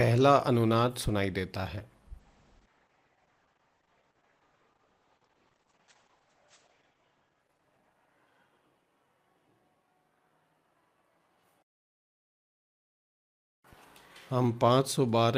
पहला अनुनाद सुनाई देता है हम 512